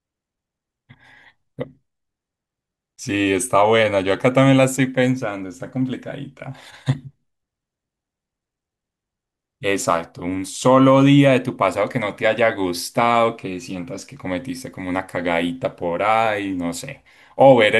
Sí, está buena. Yo acá también la estoy pensando, está complicadita. Exacto, un solo día de tu pasado que no te haya gustado, que sientas que cometiste como una cagadita por ahí, no sé. O ver el